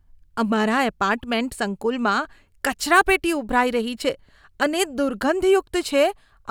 અમારા એપાર્ટમેન્ટ સંકુલમાં કચરાપેટી ઉભરાઈ રહી છે અને દુર્ગંધયુક્ત છે